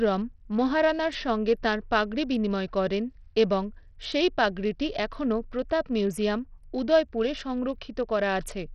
খুররম মহারানার সঙ্গে তাঁর পাগড়ি বিনিময় করেন এবং সেই পাগড়িটি এখনও প্রতাপ মিউজিয়াম, উদয়পুরে সংরক্ষিত করা আছে।